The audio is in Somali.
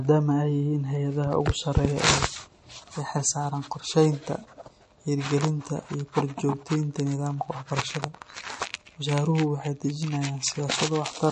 maadaama ay yihiin hay’adaha ugu sarreeya ee u xilsaaran qorsheynta, hirgelinta iyo korjoogtaynta nidaamka waxbarashada. Wasaaraduhu waxay dejinayaan siyaasado waxtar